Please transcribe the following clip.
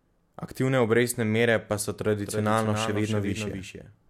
Aktivne obrestne mere pa so tradicionalno še vedno višje.